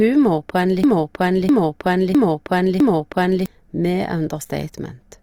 humor på ein litt med understatement.